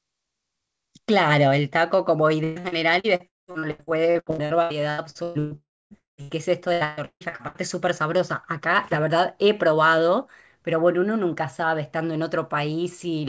Claro, el taco como idea general y después uno le puede poner variedad absoluta. Es que es esto de la tortilla, que aparte es súper sabrosa. Acá, la verdad, he probado, pero bueno, uno nunca sabe estando en otro país y